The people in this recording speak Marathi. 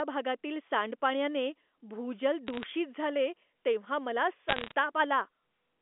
भागातील सांडपाण्याने भूजल दूषित झाले तेव्हा मला संताप आला.